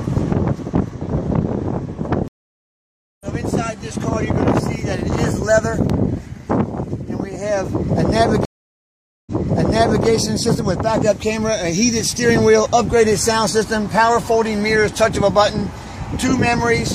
so inside this car, you're going to see that it is leather. And we have a navigation system with backup camera, a heated steering wheel, upgraded sound system, power folding mirrors, touch of a button, two memories,